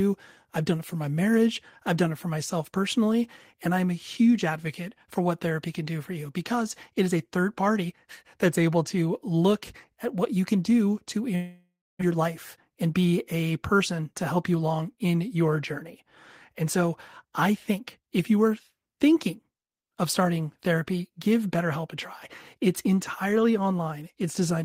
I've done it for my marriage. I've done it for myself personally. And I'm a huge advocate for what therapy can do for you because it is a third party that's able to look at what you can do to your life and be a person to help you along in your journey. And so I think if you were thinking of starting therapy, give BetterHelp a try. It's entirely online. It's designed